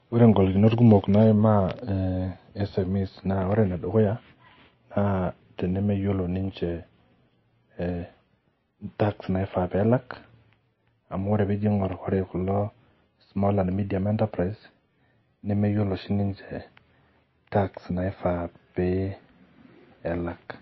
Ore ngolikinot kumok naimaa SMES na tenemeyiolo tax naifaa pelak amu ore pingur kulo small and mediun enterprise nemeyiolo siniche tax naifaa pelak